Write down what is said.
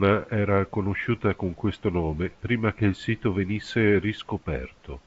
zona era conosciuta con questo nome prima che il sito venisse riscoperto.